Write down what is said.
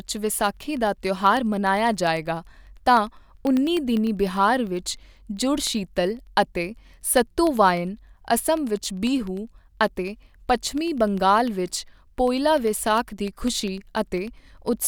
'ਚ ਵਿਸਾਖੀ ਦਾ ਤਿਓਹਾਰ ਮਨਾਇਆ ਜਾਏਗਾ ਤਾਂ ਉਨੀਂ ਦਿਨੀਂ ਬਿਹਾਰ ਵਿੱਚ ਜੁੜਸ਼ੀਤਲ ਅਤੇ ਸਤੁਵਾਈਨ, ਅਸਮ ਵਿੱਚ ਬਿਹੂ ਅਤੇ ਪੱਛਮੀ ਬੰਗਾਲ ਵਿੱਚ ਪੋਇਲਾ ਵੈਸਾਖ ਦੀ ਖੁਸ਼ੀ ਅਤੇ